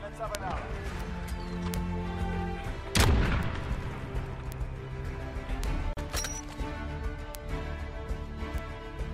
Let's have another.